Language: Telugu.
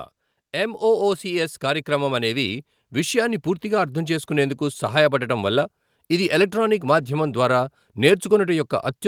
ఎమ్ఒఒసిఎస్ కార్యక్రమం అనేవి విషయాన్ని పూర్తిగా అర్థం చేసుకునేందుకు సహాయపడడం వల్ల ఇది ఎలక్ట్రానిక్ మాధ్యమం ద్వారా నేర్చుకొనుట యొక్క